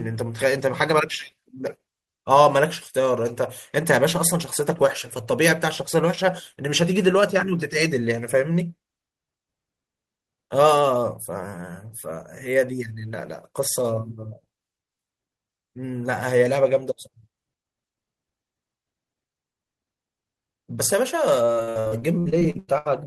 انت متخ... انت حاجة مالكش اه مالكش اختيار انت انت يا باشا اصلا شخصيتك وحشة فالطبيعي بتاع الشخصية الوحشة ان مش هتيجي دلوقتي يعني وتتعدل يعني فاهمني اه آه، آه، ف... فهي دي يعني لا لا قصة مم، لا هي لعبة جامدة بصراحة بس يا باشا آه، الجيم بلاي بتاعها